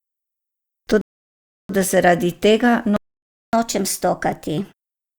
Toda zaradi tega nočem stokati.